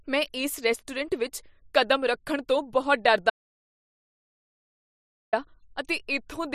ਮੈਂ ਇਸ ਰੈਸਟੋਰੈਂਟ ਵਿੱਚ ਕਦਮ ਰੱਖਣ ਤੋਂ ਬਹੁਤ ਡਰਦਾ ਅਤੇ ਇੱਥੋਂ